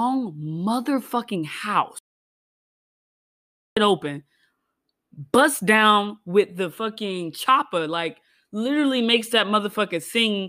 wrong motherfucking house. open. Bust down with the fucking chopper like literally makes that motherfucker sing